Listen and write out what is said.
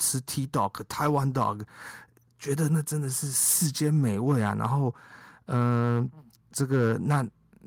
吃 T dog、台湾 dog，觉得那真的是世间美味啊！然后，呃，这个那，